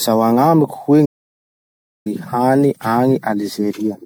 agnamiko hoe gny hany agny Alzeria?